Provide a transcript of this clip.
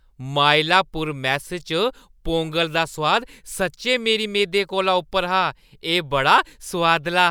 Mylapore mess च पोंगल दा सोआद सच्चैं मेरी मेदें कोला उप्पर हा। एह् बड़ा सोआदला